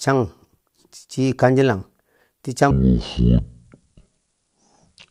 changum, ti- ti kan chilang, ti chambo fuwor,